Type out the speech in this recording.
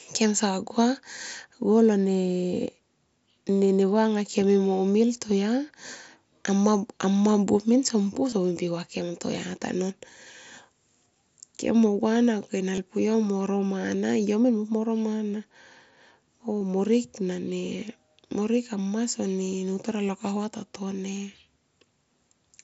Kemsa gua go lone ne neva anga kem mo mil toya, amma buop som pu som pikua kem min toya tanun. Kem mo gua na helpuyo mo ro mana yo min mo pu mo ro mana. O morik nane morik amma son utor alo kahua tatone